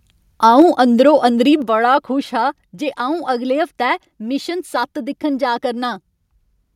अ'ऊं अंदरो अंदरी बड़ा खुश हा जे अ'ऊं अगले हफ्तै मिशन सत्त दिक्खन जा करना आं।